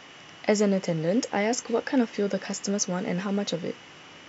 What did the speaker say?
as an attendant I ask what kind of fuel the customers want and how much of it